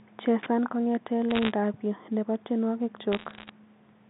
Chesan kongete laindap yuu nebo tyenwogikchuk